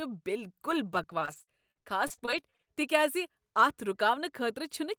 بالکل بکواس خاص پٲٹھۍ تکیاز اتھ رکاونہٕ خٲطرٕ چھنہٕ